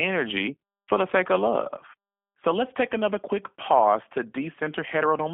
energy for the sake of love? So let's take another quick pause to decenter